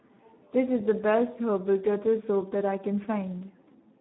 This IS The Best Herbal Turtle Soup that I Can Find